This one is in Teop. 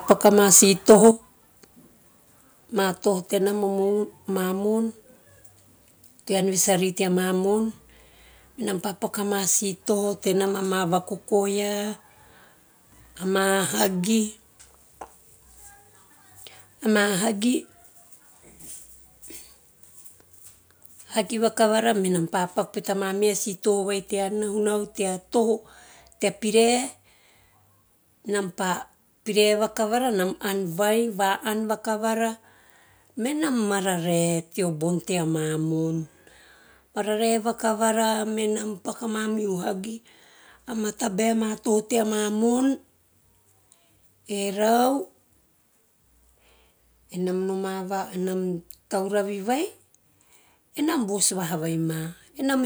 paku ama si toho, ama toho tenam o mo`on a mamo`on teo annivesary tea mamo`on. Menam pa paku ama si toho tenam ama mo`on ama si va kokoia. ama hagi, hagi vakavara menam pa paku pete ama si toho vai tea nahunahu, tea toho, tea pire. Enam pa pire vakavara enam ann vai enam ann vakavara mena mararae teo bon tea mamo`on. Mararae vakavara menam paku a mamihu hagi, ama tabae ama tohotea ma mo`on. Erau enam noma vaha, tauravi vai enam vos vaha vai ma enam